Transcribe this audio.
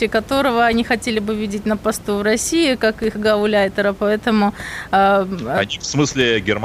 которого они хотели бы видеть на посту в России, как их гауляйтера, поэтому... Они в смысле